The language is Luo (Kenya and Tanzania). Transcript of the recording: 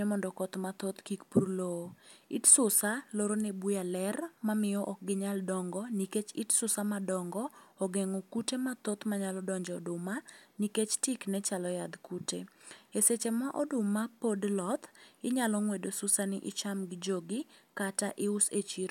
mondo koth mathoth kik pur lowo. It susa loro ni buya ler mamiyo ok ginyal dongo, nikech it susa madongo ogeng'o kute mathoth manyalo donjo e oduma nikech tikne chalo yadh kute. Eseche ma oduma pod loth, inyalo ng'wedo susani icham gi jogi, kata ius e chiro